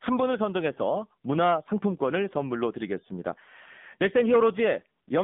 한 분을 선정해서 문화 상품권을 선물로 드리겠습니다. 넥센 히어로즈의